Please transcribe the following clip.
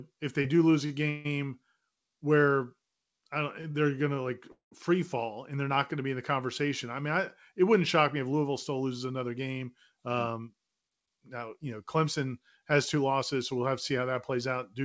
if they do lose a game where I don't, they're going to like free fall and they're not going to be in the conversation. I mean, I, it wouldn't shock me if Louisville still loses another game. Mm-hmm. Um, now, you know, Clemson has two losses, so we'll have to see how that plays out.